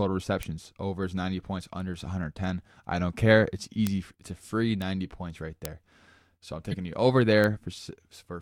total receptions. Over is 90 points. Under is 110. I don't care. It's easy. It's a free 90 points right there. So I'm taking you over there for for